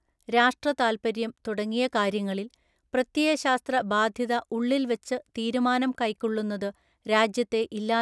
രാഷ്ട്ര താല്പര്യം തുടങ്ങിയ കാര്യങ്ങളില്‍ പ്രത്യയശാസ്ത്ര ബാധ്യത ഉള്ളില്‍ വച്ചു തീരുമാനം കൈക്കൊള്ളുന്നതു രാജ്യത്തെ